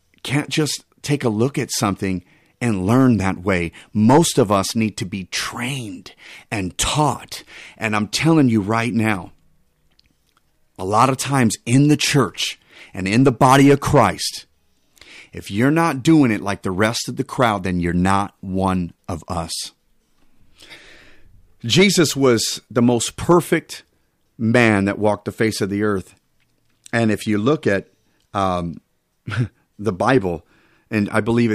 can't just take a look at something and learn that way. Most of us need to be trained and taught. And I'm telling you right now, a lot of times in the church and in the body of Christ, if you're not doing it like the rest of the crowd, then you're not one of us. Jesus was the most perfect man that walked the face of the earth. And if you look at um, the Bible, and I believe